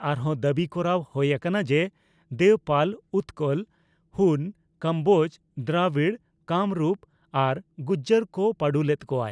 ᱟᱨᱦᱚᱸ ᱫᱟᱹᱵᱤ ᱠᱚᱨᱟᱣ ᱦᱳᱭ ᱟᱠᱟᱱᱟ ᱡᱮ, ᱫᱮᱵᱯᱟᱞ ᱩᱛᱠᱚᱞ, ᱦᱩᱱ, ᱠᱚᱢᱵᱳᱡ, ᱫᱨᱟᱵᱤᱲ, ᱠᱟᱢᱨᱩᱯ ᱟᱨ ᱜᱩᱡᱡᱚᱨ ᱠᱚ ᱯᱟᱸᱰᱩ ᱞᱮᱫ ᱠᱚᱣᱟᱭ